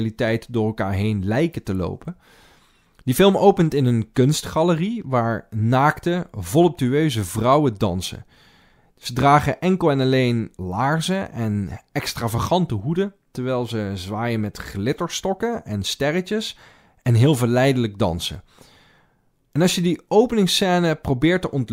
realiteit door elkaar heen lijken te lopen. Die film opent in een kunstgalerie waar naakte, voluptueuze vrouwen dansen. Ze dragen enkel en alleen laarzen en extravagante hoeden, terwijl ze zwaaien met glitterstokken en sterretjes en heel verleidelijk dansen. En als je die openingsscène probeert te